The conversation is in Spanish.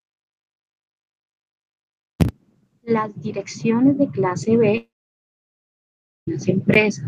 Las direcciones de clase B medianas empresas.